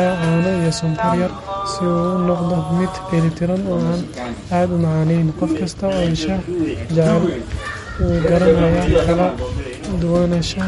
Caano iyo sonkor, taas oo ka dhigto mid dheeli tiran oo aad u macaan. Qof kasta oo shaah jecel wuu garanayaa faa’iidada